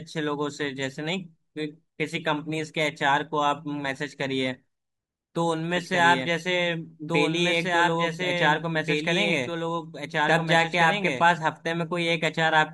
अच्छे लोगों से जैसे नहीं कि- किसी कंपनीज के एचआर को आप मैसेज करिए तो उनमें से आप जैसे डेली एक दो लोगों एचआर को मैसेज करेंगे तब जाके आपके पास हफ्ते में कोई एक एचआर आपको